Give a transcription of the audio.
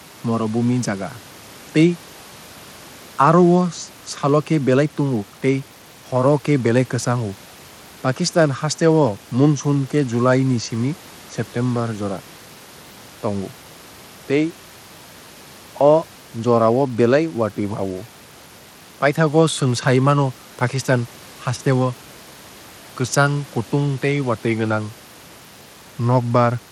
morubhumi jaga tei aro o salo khe belai tungo tei hor o khe belai kwchango. Pakistan haste o monsoon khe july ni simi september jora tongo tei o jora o belai watui wa o. Pithakgo chwng sai mano pakistan haste o kwchang kutung tei watui gwnang nokbar